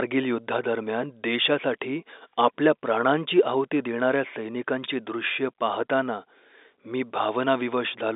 कारगिल युद्धादरम्यान देशासाठी आपल्या प्राणांची आहुती देणाऱ्या सैनिकांची दृश्ये पाहताना मी भावनाविवश झालो